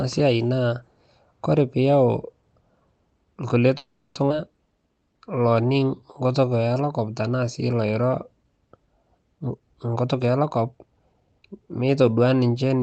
siai naa kore piyau lkulee ltung'ana loiniing' nkutuuk elokoom tana sii loiro nkutuuk elokoom meetudua ninchee